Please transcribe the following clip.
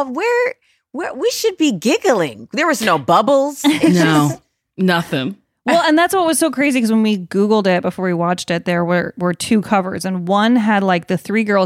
Where where we should be giggling. There was no bubbles. no. Nothing. Well, and that's what was so crazy because when we Googled it before we watched it, there were, were two covers, and one had like the three girls